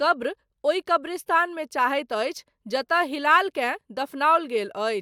कब्र ओहि कब्रिस्तानमे चाहैत अछि जतय हिलालकेँ दफनाओल गेल अछि।